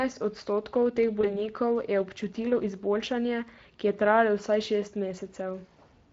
odstotkov teh bolnikov je občutilo izboljšanje, ki je trajalo vsaj šest mesecev.